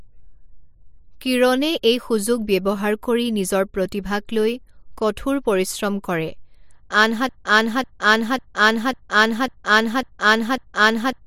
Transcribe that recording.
কিৰণে এই সুযোগ ব্যৱহাৰ কৰি নিজৰ প্ৰতিভাক লৈ কঠোৰ পৰিশ্ৰম কৰে, আনহাতে